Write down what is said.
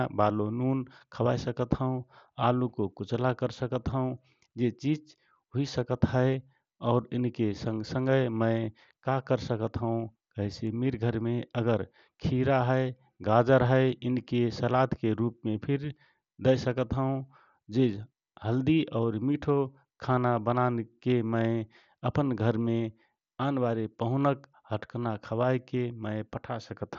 बालो नुन खवाए सकत हौ । आलुको कुचला कर सकत हौ जे चिज हुइ सकत ए और इनके संगय मय का कर सकत हौ कहेसे मिर घरमे अगर खिरा हए गाजर हए इनके सलादके रूपमे फिर दए सकत हौ जे हल्दि औ मिठो खाना बनाएके मय अपन घर मे आनबारे पहुनक हटकना खबाएके मय पठा सकत